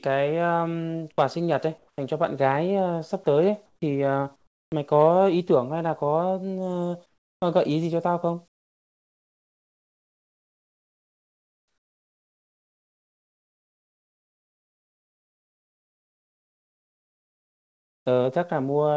cái ờm, quà sinh nhật ấy, dành cho bạn gái ờ, sắp tới ấy. Thì ờ, mày có ý tưởng hay là có ờ, ờ, gợi ý gì cho tao không? Ờ, chắc là mua